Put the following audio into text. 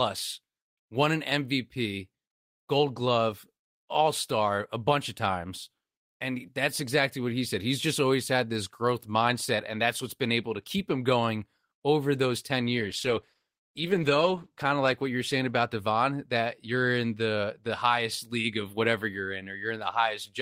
plus, won an MVP, Gold Glove, All Star a bunch of times, and that's exactly what he said. He's just always had this growth mindset, and that's what's been able to keep him going over those ten years. So even though kind of like what you're saying about Devon, that you're in the the highest league of whatever you're in, or you're in the highest